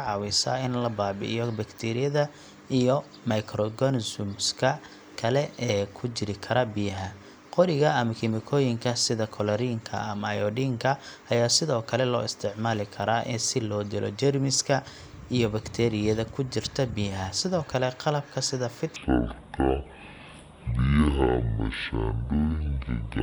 caawisaa in la baabi'iyo bakteeriyada iyo microorganisms ka kale ee ku jiri kara biyaha. Qoriga ama kiimikooyinka sida chlorine ka ama iodine ka ayaa sidoo kale loo isticmaali karaa si loo dilo jeermiska iyo bakteeriyada ku jirta biyaha. Sidoo kale, qalabka sida filter ka biyaha ama shaandhooyinka